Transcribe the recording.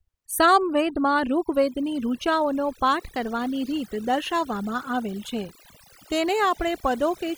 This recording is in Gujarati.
સામવેદમાં ઋગ્વેદની ઋચાઓનો પાઠ કરવાની રીત દર્શાવવામાં આવેલ છે તેને આપણે પદો કે